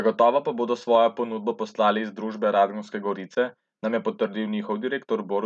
Zagotovo pa bodo svojo ponudbo poslali iz družbe Radgonske gorice, nam je potrdil njihov direktor